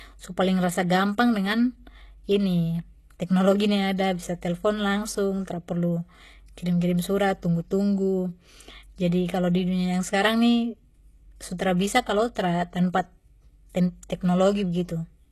su paling rasa gampang dengan ini teknologi ni ada bisa telpon langsung tra perlu kirim kirim surat tunggu tunggu jadi kalo di dunia yang skarang ni su tra bisa kalo tra tanpa ten-teknologi begitu.